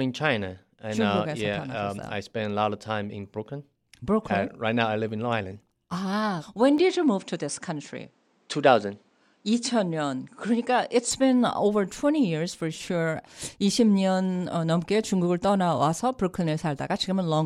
in China. And uh, yeah, um, I spent a lot of time in Brooklyn. Brooklyn. Uh, right now, I live in Long Island. Ah, when did you move to this country? 2000. 2000년. 그러니까 it's been over 20 years for sure. 20년 넘게 중국을 떠나와서 브루클린에 살다가 지금은